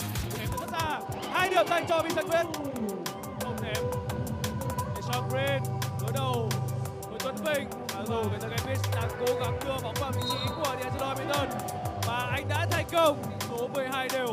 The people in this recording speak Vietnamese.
Cú ném rất xa Hai điểm dành cho Vincent Nguyên Không ném Để Sean Green đối đầu với Tuấn Vinh Mặc dù người ta cái đang cố gắng đưa bóng vào vị trí của D'Angelo Payton và anh đã thành công Số 12 đều